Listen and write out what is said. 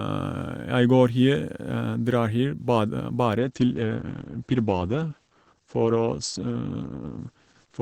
Jeg går her drar her bad bare til Pirbadet for å s